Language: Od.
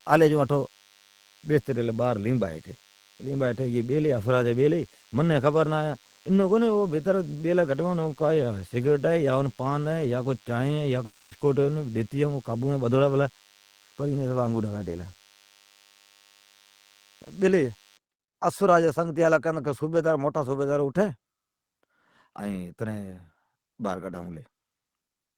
لی کری باھر بیستی ریلی لیبان ھیٹھی۔ ایون کونی اون بھیتر کو سگریٹ ہے کو چانھ ہے کو بسکیٹ ہے اون ڈیتی آئون اوبھیتر کابھون ہے بھیتر بدھوڑا پلا ہے۔ اسرا جی ھمراھ الا کی موٹا صوبیدار اوٹھی تنین باھر کاڈھون لی۔